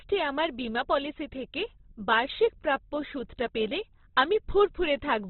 আমার বিমা পলিসি থেকে বার্ষিক প্রাপ্য সুদটা পেলে আমি ফুরফুরে থাকব।